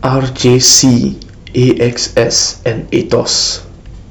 R J C A X S and Aetos